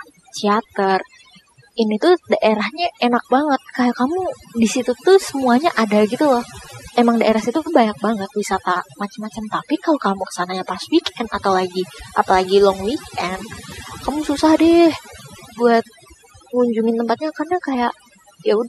Ciater. Ini tuh daerahnya enak banget. Kayak kamu di situ tuh semuanya ada gitu loh. Emang daerah situ banyak banget wisata macam-macam. Tapi kalau kamu kesananya pas weekend atau lagi apalagi long weekend, kamu susah deh buat ngunjungin tempatnya karena kayak ya